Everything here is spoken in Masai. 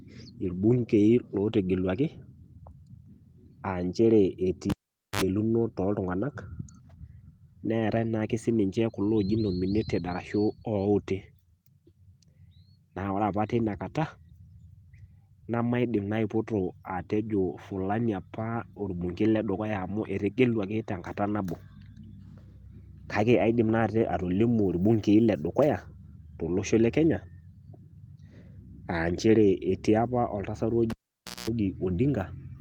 ilbungei lotageluaki, a nchere etii ogeluno tiatua iltung'ana, neatai naake siininye kulo loojoi nominated ashu ilouti. Naa opa teina kata, nemaidim naa aipotuo ajo fulani opa olbungei le dukuya amu etegeluaki tenkata nabo, kake aidim naa atolimu ilbungei le dukuya tolosho le Kenya aa nchere etii opa oltasat oji jaramogi oginga odinga,